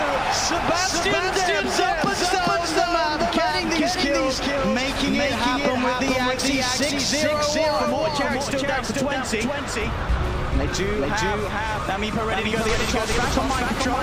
Sebastian Debs up and down the map, getting these kills, making it happen with the Axie 6-0-1. For Mortar still down for 20. And they do have that Meepo ready to go. They get the toss back on mind